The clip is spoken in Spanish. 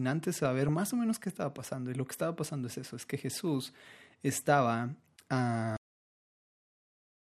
antes saber más o menos qué estaba pasando. Y lo que estaba pasando es eso, es que Jesús estaba ah,